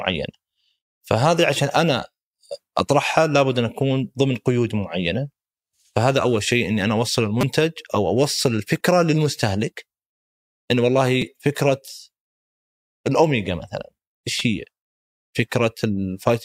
معينه فهذه عشان انا اطرحها لابد ان اكون ضمن قيود معينه فهذا اول شيء اني انا اوصل المنتج او اوصل الفكره للمستهلك انه والله فكره الاوميجا مثلا ايش هي؟ فكره الفيتامين